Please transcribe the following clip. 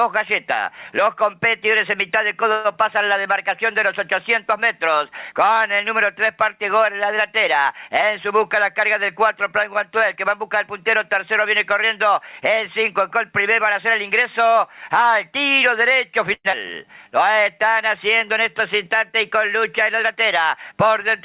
2 Galleta. Los competidores en mitad de codo pasan la demarcación de los 800 metros con el número 3 Partigor en la delantera. En su busca la carga del 4 Plan Guantuel que va en busca el puntero. Tercero viene corriendo el 5 el Col primer van a hacer el ingreso al tiro derecho final. Lo están haciendo en estos instantes y con lucha en la delantera. Por dentro